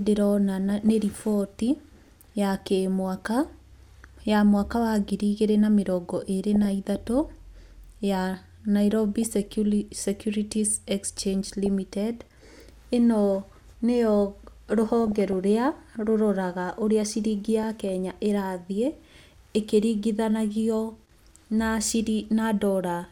ndĩrona nĩ riboti ya kĩmwaka ya mwaka wa ngiri igĩrĩ na mĩrongo ĩrĩ na ithatũ ya Nairobi Security Exchange Limited. Ĩno nĩyo rũhonge rũrĩa rũroraga ũrĩa ciringi ya Kenya ĩrathiĩ ĩkĩringithanagio na Dollar